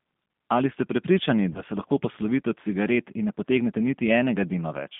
Ali ste prepričani, se lahko poslovite od cigaret in ne potegnete niti enega dima več?